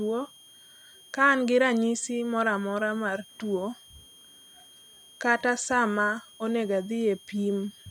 ka an gi ranyisi moro amora mar tuo, kata sama onego adhi e pim,